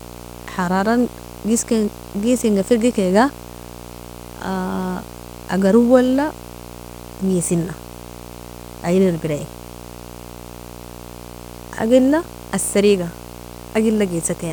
Hararan gisinga firgikiga, agar owola gisina ein irbirai, agila asariga agila gisatena,